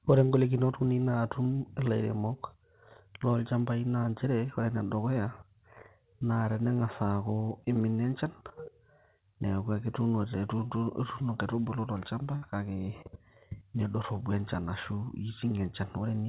ore golikinot uni naatum ilairemok loo ilchambai naa tene ng'as aaku imina enchan, neeku ituno kaitubulu tolchamba nedoropu enchan ,ore